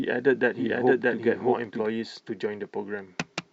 he added that he hoped to get more employees to join the programme